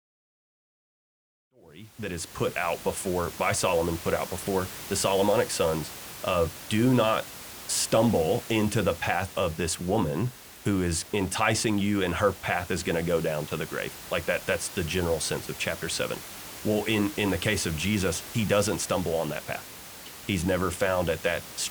theoretical story that is put out before by Solomon, put out before the Solomonic sons of do not stumble into the path of this woman who is enticing you and her path is going to go down to the grave. Like that that's the general sense of chapter 7. Well, in in the case of Jesus, he doesn't stumble on that path. He's never found at that